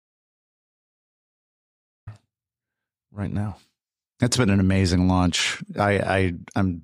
right now. it has been an amazing launch. I, I I'm